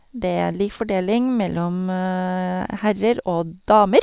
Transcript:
Det er lik fordeling mellom herrer og damer.